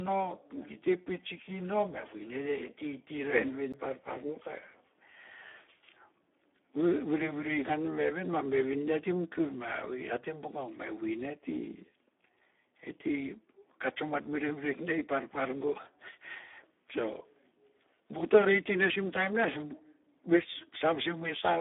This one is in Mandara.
no gi te pitsiki no ma evoi ne e tir venvendir parpar go, virevirei ngan mi vevin, ma mi vevin di ate mutur ma evoi ma ate bongong ma evoi ne ete, ete katso mat meremerek ne i parpar go t < so bu koto rei te ne sim taim ne simbu ves sam se mo sar